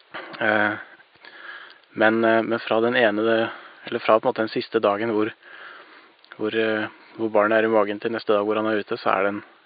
men Men fra den ene eller fra på en måte den siste dagen hvor hvor hvor barnet er i magen, til neste dag hvor han er ute, så er det en